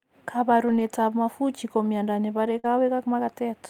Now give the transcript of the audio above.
Kabarunetab maffucci ko miondo nebare kawek ak magatet